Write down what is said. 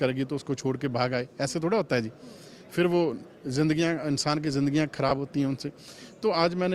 करेगी तो उसको छोड़ के भाग आए ऐसे थोड़ा होता है जी फिर वो जिंदगियां इंसान की ज़िंदियाँ ख़राब होती हैं उनसे तो आज मैंने